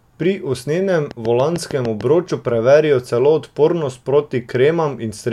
Pri usnjenem volanskem obroču preverijo celo odpornost proti kremam in